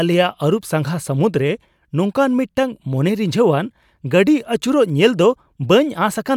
ᱟᱞᱮᱭᱟᱜ ᱟᱹᱨᱩᱵ ᱥᱟᱸᱜᱷᱟ ᱥᱟᱹᱢᱩᱫ ᱨᱮ ᱱᱚᱝᱠᱟᱱ ᱢᱤᱫᱴᱟᱝ ᱢᱚᱱᱮ ᱨᱤᱡᱷᱟᱹᱣᱟᱱ ᱜᱟᱹᱰᱤ ᱟᱹᱪᱩᱨᱚᱜ ᱧᱮᱞ ᱫᱚ ᱵᱟᱹᱧ ᱟᱸᱥ ᱟᱠᱟᱱ